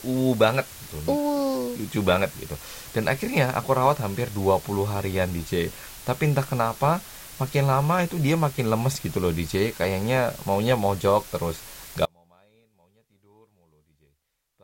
uh banget gitu uh. lucu banget gitu dan akhirnya aku rawat hampir 20 harian DJ tapi entah kenapa makin lama itu dia makin lemes gitu loh DJ kayaknya maunya mojok terus gak